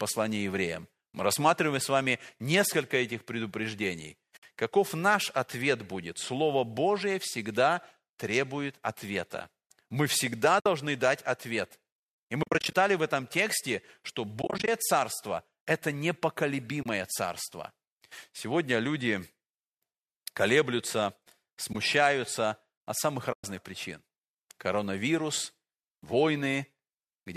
послания евреям. Мы рассматриваем с вами несколько этих предупреждений. Каков наш ответ будет? Слово Божие всегда требует ответа. Мы всегда должны дать ответ. И мы прочитали в этом тексте, что Божье Царство – это непоколебимое Царство. Сегодня люди колеблются, смущаются от самых разных причин. Коронавирус, войны,